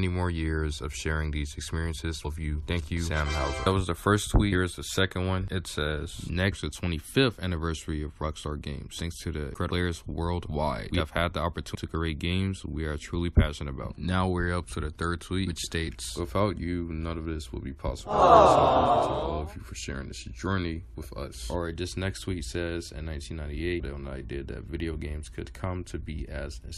more years of sharing these experiences of you. Thank you, Sam Houser. That was the first tweet. Here's the second one. It says, next marks the 25th anniversary of Rockstar Games. Thanks to the incredible players players worldwide. We have had the opportunity to create games we are truly passionate about. Now we're up to the third tweet, which states, Without you, none of this would be possible. Ah you for sharing this journey with us. All right, this next tweet says in 1998, founded on the idea that video games could come to be as